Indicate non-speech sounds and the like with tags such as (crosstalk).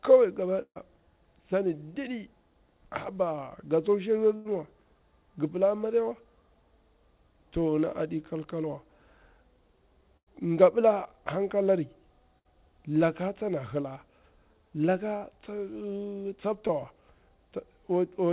kawai gaba daya, tsani ɗiɗi, habaa ga tsok shaktsi sinwa ga pila amarya wa, to yini aɗi kalkalwa, ngabila hankalari, laka tsana hilla laka tsi (hesitation) tsaka tsaptawa, ta ok